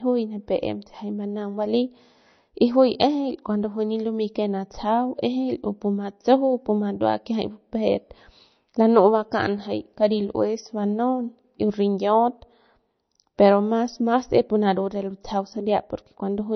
nipep emse jay mbanaung bali y juy ejeil cuando juy nin lumey ke natsajau ejeil o puma tsuju o puma ndua kiajay bupe'et lanu'u bakan jay kari lu'ues banaun y ringiaut pero mas mas e pu naru re lutsajau saria porque cuando juy